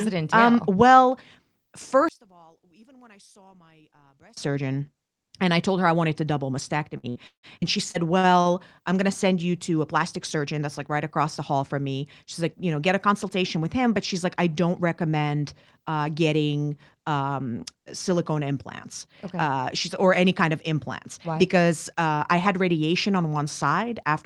it um, entail um, well first of all even when i saw my uh, breast surgeon and I told her I wanted to double mastectomy. said, Well, I'm going to send you to a plastic surgeon that's like right across the hall from me. She's like, You know, get a consultation with him. But she's like, I don't recommend uh, getting um, silicone implants. Okay. Uh, she's or any kind of implants Why? because uh, I had radiation on one side after